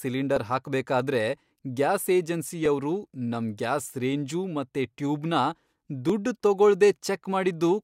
cylinder ಹಾಕ್ಬೇಕಾದ್ರೆ gas ಏಜೆನ್ಸಿಯವ್ರು ನಮ್ ಗ್ಯಾಸ್ ರೇಂಜು ಮತ್ತೆ ಟ್ಯೂಬ್ನ ದುಡ್ಡ್ ತೊಗೊಳ್ದೇ ಚೆಕ್ ಮಾಡಿದ್ದು